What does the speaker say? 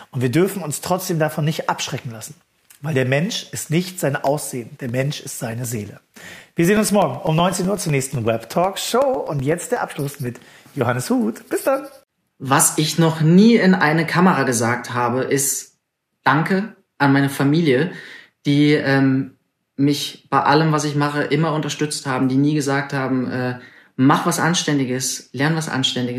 Und wir dürfen uns trotzdem davon nicht abschrecken lassen. Weil der Mensch ist nicht sein Aussehen, der Mensch ist seine Seele. Wir sehen uns morgen um 19 Uhr zur nächsten Web Talk Show und jetzt der Abschluss mit Johannes Huth. Bis dann. Was ich noch nie in eine Kamera gesagt habe, ist Danke an meine Familie, die ähm, mich bei allem, was ich mache, immer unterstützt haben, die nie gesagt haben, äh, mach was Anständiges, lern was Anständiges,